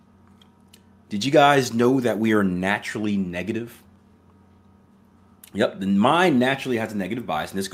Did you guys know that we are naturally negative? Yep, the mind naturally has a negative bias, and this